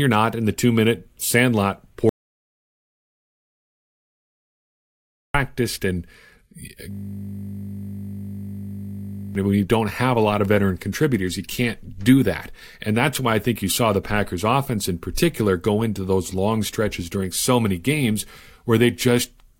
you're not in the two minute sandlot portion practiced and And when you don't have a lot of veteran contributors, you can't do that. And that's why I think you saw the Packers offense in particular go into those long stretches during so many games where they just